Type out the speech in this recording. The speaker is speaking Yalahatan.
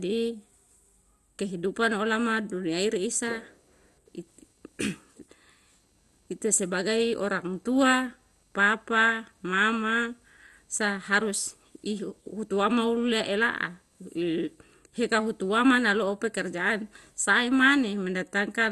jadi kehidupan olama duniyai reisa i ite sebagai orang tua, papa, mama, sa harus ihu hutuwama ule ela'a, hita hutuwama nalo'o pekerjaan sae mane mendatangkan